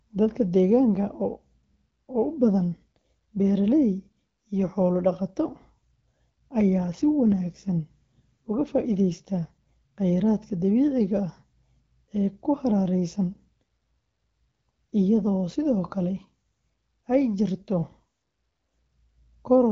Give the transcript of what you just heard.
Dadka deegaanka oo u badan beeraley iyo xoolo-dhaqato ayaa si wanaagsan uga faa’iideysta khayraadka dabiiciga ah ee ku hareeraysan, iyadoo sidoo kale ay jirto koror